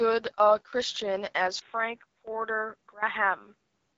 good a Christian as Frank Porter Graham.